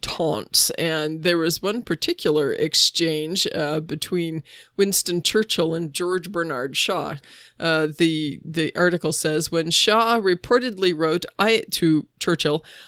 taunts, and there was one particular exchange uh, between Winston Churchill and George Bernard Shaw. Uh, the the article says when Shaw reportedly wrote I to Churchill,